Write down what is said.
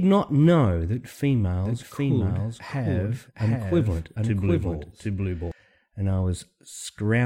not know that females could have an equivalent to blue balls. And I was scrounging